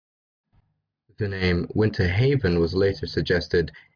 The name Winter Haven was later suggested,